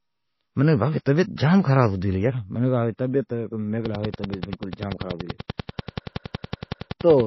بابی جی طبعیت جام خراب پلی ھوی مین گلا راملالان گیتی آلا، راملالی دیکھتی کیلی ھا حالت ھتی گلی ہے